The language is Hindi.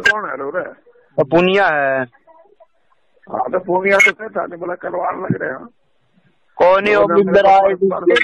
कौन है रो तो पुनिया है हाँ तो पुनिया तो कहता नहीं बोला करवा लग रहे हैं कौन एक मिनट